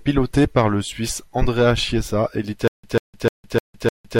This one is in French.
pilotée par le Suisse Andrea Chiesa et l'Italien Tarquini.